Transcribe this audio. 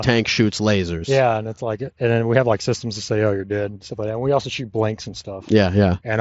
tank shoots lasers yeah and it's like and then we have like systems to say oh you're dead and stuff like that and we also shoot blanks and stuff yeah yeah and